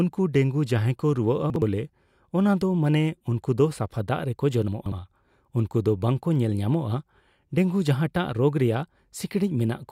ᱩᱱᱠᱩ ᱰᱮᱝᱜᱩ ᱡᱟᱸᱦᱟᱭ ᱠᱚ ᱨᱩᱣᱟᱹᱜᱼᱟ ᱵᱚᱞᱮ ᱚᱱᱟ ᱫᱚ ᱢᱟᱱᱮ ᱩᱱᱠᱩ ᱫᱚ ᱥᱟᱯᱷᱟ ᱫᱟᱜ ᱨᱮᱠᱚ ᱡᱟᱱᱟᱢᱚᱜᱼᱟ ᱩᱱᱠᱩ ᱫᱚ ᱵᱟᱠᱚ ᱧᱮᱞᱧᱟᱢᱚᱜᱼᱟ ᱾ ᱰᱮᱝᱜᱩ ᱡᱟᱸᱦᱟᱴᱟᱜ ᱨᱳᱜ ᱨᱮᱭᱟᱜ ᱥᱤᱠᱲᱤᱡ ᱢᱮᱱᱟᱜ